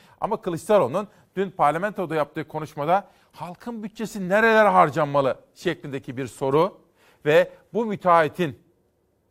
Ama Kılıçdaroğlu'nun dün parlamentoda yaptığı konuşmada halkın bütçesi nerelere harcanmalı şeklindeki bir soru ve bu müteahhitin,